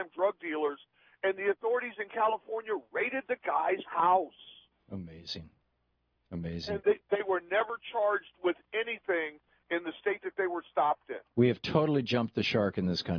drug dealers, and the authorities in California raided the guy's house. Amazing, amazing. And they, they were never charged with anything in the state that they were stopped in. We have totally jumped the shark in this